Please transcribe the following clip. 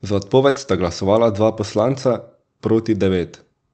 Za odpoved sta glasovala dva poslanca, proti devet.